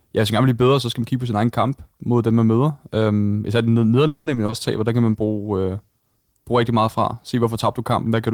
ja, hvis man blive bedre, så skal man kigge på sin egen kamp mod dem, man møder. Øhm, især den nederlag, man også taber, der kan man bruge, øh, bruge rigtig meget fra. Se, hvorfor tabte du kampen, hvad kan